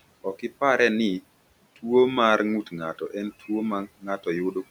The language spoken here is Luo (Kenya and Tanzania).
Ok ipare ni tuwo mar ng’ut ng’ato en tuwo ma ng’ato yudo